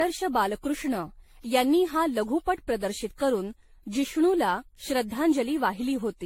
आदर्श बालकृष्ण यांनी हा लघुपट प्रदर्शित करून जिष्णुला श्रद्धांजली वाहिली होती.